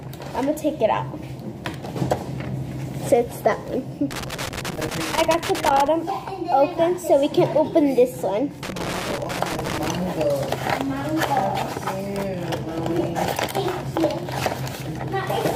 I'm gonna take it out. So it's that one. I got the bottom open so we can open this one. Mango, mango.